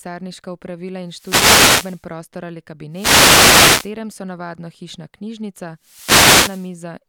pisarniška opravila in študij poseben prostor ali kabinet, v katerem so navadno hišna knjižnica, pisalna miza